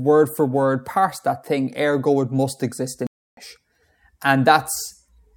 word for word parse that thing. Ergo, it must exist in English, and that's